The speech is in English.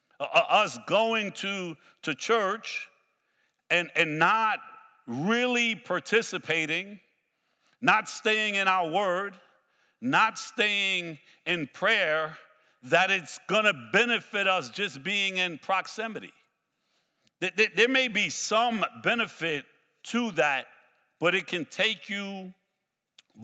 Uh, uh, us going to, to church and, and not really participating, not staying in our word, not staying in prayer, that it's going to benefit us just being in proximity. There may be some benefit to that but it can take you